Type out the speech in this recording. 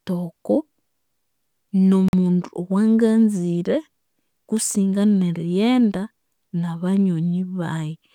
nomundu owanganzire kusinga nerighenda nabanywani bayi.